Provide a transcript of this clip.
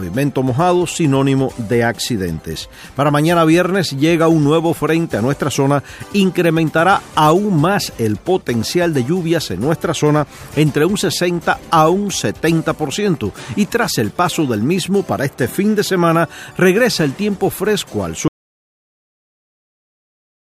Pavimento mojado, sinónimo de accidentes. Para mañana viernes llega un nuevo frente a nuestra zona. Incrementará aún más el potencial de lluvias en nuestra zona entre un 60 a un 70%. Y tras el paso del mismo para este fin de semana, regresa el tiempo fresco al sur de